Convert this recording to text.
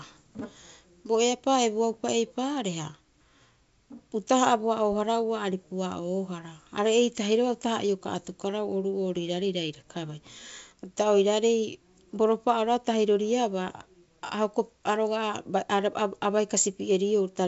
Bo eapaa a ebuaupa, eipaareha utaha'a boa oo- hara'oa aripua'oohara. Are'ei tahi roga'a utaha'a ia ioka atukara oru oo riiraarei rarakaka bai. Pita oiraarei bo ropa'oo roga'a tahiroriabaa a bai kasipieriou